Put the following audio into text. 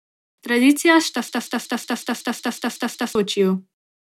Tradicija štafet Sočiju.